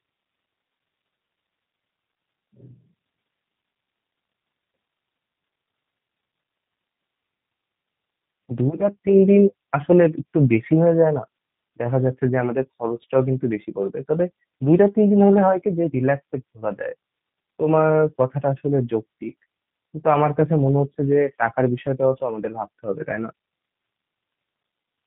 দুই রাত তিন দিন আসলে একটু বেশি হয়ে যায় না দেখা যাচ্ছে যে আমাদের খরচটাও কিন্তু বেশি পড়বে তবে দুই রাত তিন দিন হলে হয় কি যে রিল্যাক্সে ঘোরা যায় তোমার কথাটা আসলে যৌক্তিক কিন্তু আমার কাছে মনে হচ্ছে যে টাকার বিষয়টাও তো আমাদের ভাবতে হবে তাই না